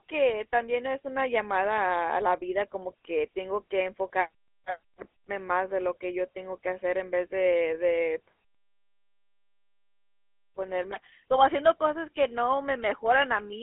que también es una llamada a la vida, como que tengo que enfocarme más de lo que yo tengo que hacer en vez de, de como haciendo cosas que no me mejoran a mí